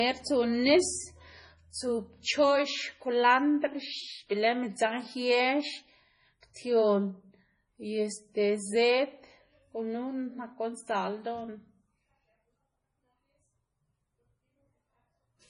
tsu nis, tsu pchoꞌx, kwlandr, be lë midzanj yëx, ption y este zëd gunu nak guꞌn sdzaꞌl ldoꞌná.